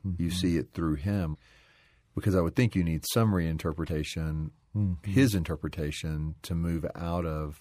mm-hmm. you see it through Him? Because I would think you need some reinterpretation, mm-hmm. His interpretation, to move out of